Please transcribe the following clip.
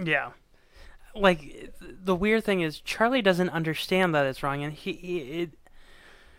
Yeah. Like the weird thing is Charlie doesn't understand that it's wrong, and he, he it,